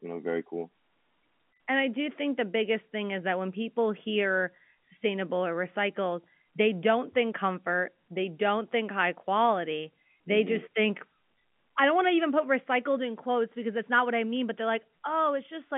you know very cool. And I do think the biggest thing is that when people hear sustainable or recycled, they don't think comfort, they don't think high quality, they mm-hmm. just think I don't want to even put recycled in quotes because that's not what I mean, but they're like, oh, it's just